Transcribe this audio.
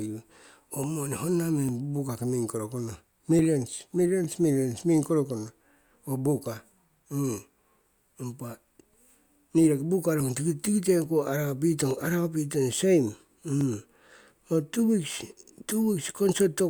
Owo moni honna meng mingkoro kono, millions, millions, millions bukaki mingkoro kono owo buka. impa nii roki buka roki buka nong, tikite ong koh arawa pitong, same. Ho two weeks consort toku